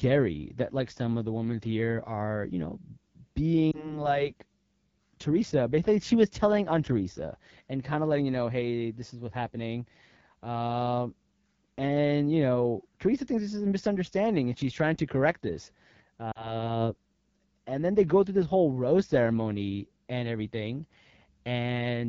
Gerry that like some of the women here are, you know, being like Theresa. Basically, she was telling on Theresa and kind of letting you know, hey, this is what's happening. Um, and you know, Theresa thinks this is a misunderstanding, and she's trying to correct this. Uh, and then they go through this whole rose ceremony and everything, and